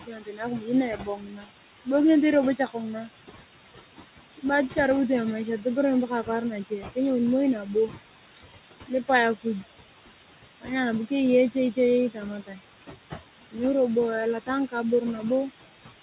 akimuy na ebong ngina kiboikinetei tu kongina kibatishia emaisha toperoi paka akiraar nache kenyoun robo elata ngikaboro nabo epagia